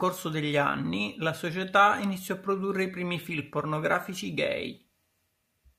corso degli anni la società iniziò a produrre i primi film pornografici gay.